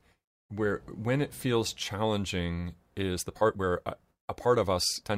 where when it feels challenging is the part where a, a part of us tends